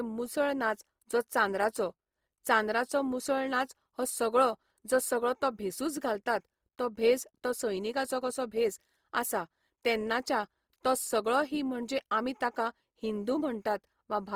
मुसळ नाच जो चांद्राचो. चांद्राचो मुसळ नाच हो सगळो जो सगळो तो भेसूच घालतात तो भेस तो सैनीकाचो कसो भेस आसा तेन्नाच्या तो सगळो ही म्हणजे आमी ताका हिंदू म्हणटात वा